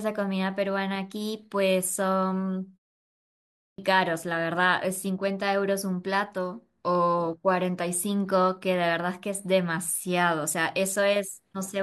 de comida peruana aquí pues son... caros, la verdad. Es 50 euros un plato o cuarenta y cinco que de verdad es que es demasiado. O sea, eso es, no sé,